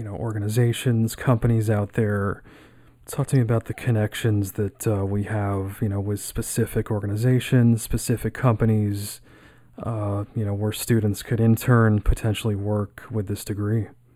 know, organizations, companies out there. Talk to me about the connections that uh, we have, you know, with specific organizations, specific companies, uh, you know, where students could intern, potentially work with this degree.